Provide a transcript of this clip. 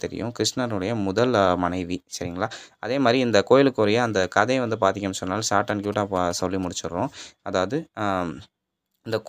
தெரியும் கிருஷ்ணனுடைய முதல் மனைவி சரிங்களா அதே மாதிரி இந்த கோயிலுக்குரிய அந்த கதையை வந்து பார்த்திங்கன்னு சொன்னால் ஷார்ட் அண்ட் க்யூட்டாக சொல்லி முடிச்சிடுறோம் அதாவது இந்த